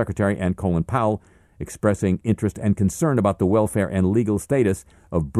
Secretary and Colin Powell, expressing interest and concern about the welfare and legal status of